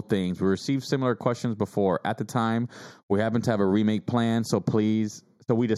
things. We received similar questions before. At the time, we happen to have a remake plan, so please, so we